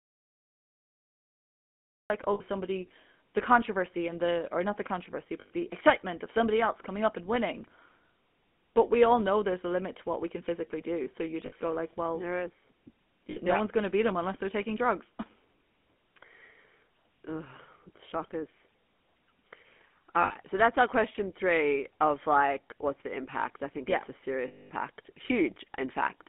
like, oh, is somebody the controversy and the or not the controversy, but the excitement of somebody else coming up and winning. But we all know there's a limit to what we can physically do. So you just go like, well, there is. You, no yeah. one's going to beat them unless they're taking drugs. Ugh, it's shockers. All right. So that's our question three of like, what's the impact? I think yeah. it's a serious impact. Huge, in fact.